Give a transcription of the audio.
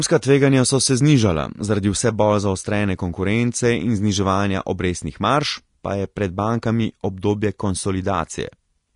tveganja so se znižala, zaradi vse bolj zaostrene konkurence in zniževanja obrestnih marž pa je pred bankami obdobje konsolidacije.